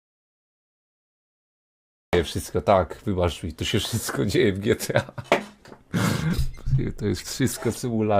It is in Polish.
dzieje wszystko, tak, wybacz mi, to się wszystko dzieje w GTA. To jest wszystko symulacja.